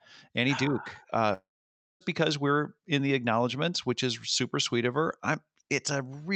Annie ah. Duke, uh, because we're in the acknowledgments, which is super sweet of her. I'm, it's a really